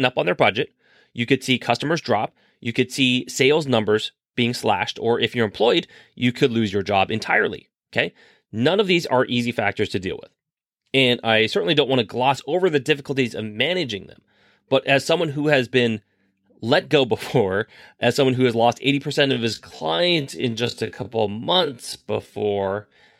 up on their budget. You could see customers drop. You could see sales numbers being slashed, or if you're employed, you could lose your job entirely. Okay. None of these are easy factors to deal with. And I certainly don't want to gloss over the difficulties of managing them. But as someone who has been let go before, as someone who has lost 80% of his clients in just a couple months before,